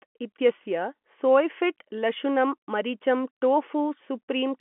इत्यस्य सोइफिट् लशुनम् मरीचम् टोफू सुप्रीम्